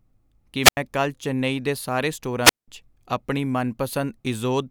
ਕੀ ਮੈਂ ਕੱਲ੍ਹ ਚੇਨਈ ਦੇ ਸਾਰੇ ਸਟੋਰਾਂ ਵਿੱਚ ਆਪਣੀ ਮਨਪਸੰਦ ਇਜ਼ੋਦ